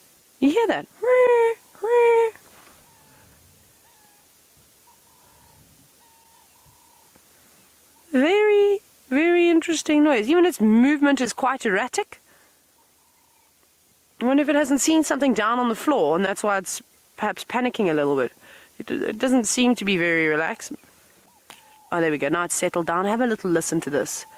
You hear that? interesting noise. Even its movement is quite erratic. I wonder if it hasn't seen something down on the floor and that's why it's perhaps panicking a little bit. It, it doesn't seem to be very relaxed. Oh, there we go. Now it's settled down. Have a little listen to this.